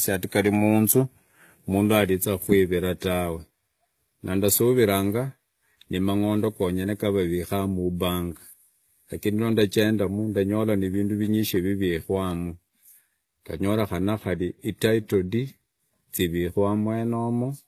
gari munzu mundu arakuirira tawe na ndasuviranga nimandonde gonyine ga vavika mubank lakini lwa ndajenda mu ndanyalo vindu vinyishi vivikwa mu ndanyora kari ititle deed, zivikwamwenomo,